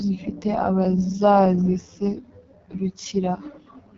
zifite abazaziserukira.